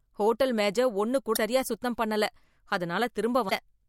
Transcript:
Hotel மேஜ ஒன்னுக் கூட சரியா சுத்தம் பண்ணல, அதுனால திரும்ப வந்துட்டேன்.